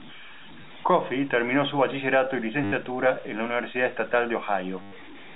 Coffey terminó su bachillerato y licenciatura en la Universidad Estatal de Ohio.